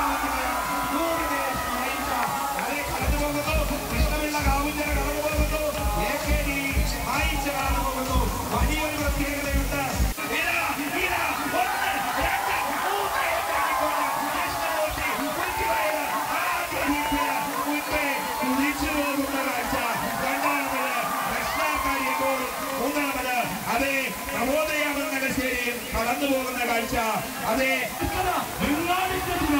നവോദയ മംഗലശ്ശേരിയിൽ കടന്നു പോകുന്ന കാഴ്ച അതെ